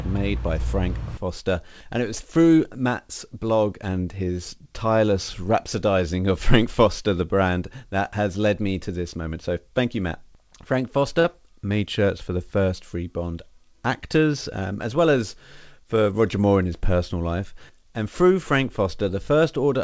made by Frank Foster and it was through Matt's blog and his tireless rhapsodizing of Frank Foster the brand that has led me to this moment. So thank you Matt. Frank Foster made shirts for the first free Bond actors um, as well as for Roger Moore in his personal life. And through Frank Foster, the first order